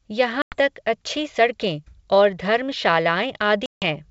यहां तक अच्छी सड़कें और धर्मशालाऐं आदि हैं.